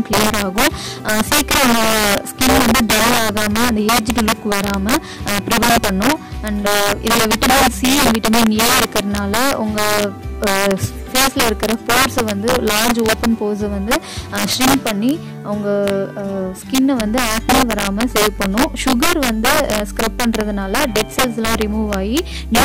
clear ஆகும் சீக்கிரம் உங்கள் ஸ்கின் வந்து டல் ஆகாமல் அந்த ஏஜ்டு லுக் வராமல் ப்ரிவென்ட் பண்ணும் அண்டு இதில் vitamin C and vitamin A இருக்கிறதுனால உங்கள் ஃபேஸில் இருக்கிற போர்ஸை வந்து லார்ஜ் ஓப்பன் போர்ஸை வந்து ஷ்ரிங்க் பண்ணி அவங்க ஸ்கின்னை வந்து ஆக்னி வராமல் சேவ் பண்ணும் சுகர் வந்து ஸ்க்ரப் பண்ணுறதுனால டெட் செல்ஸ்லாம் ரிமூவ் ஆகி நியூ